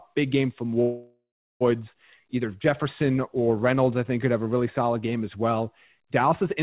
big game from Woods. Either Jefferson or Reynolds, I think, could have a really solid game as well. Dallas's